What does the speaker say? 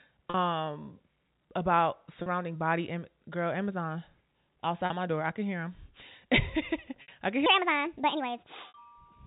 um about surrounding body Im- girl Amazon outside my door. I can hear him. I can hear Amazon, but anyways,